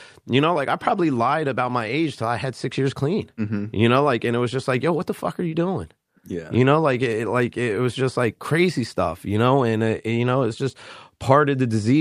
you know, like I probably lied about my age till I had six years clean, mm-hmm. you know, like, and it was just like, yo, what the fuck are you doing? Yeah. You know, like it, like it was just like crazy stuff, you know, and it, uh, you know, it's just part of the disease,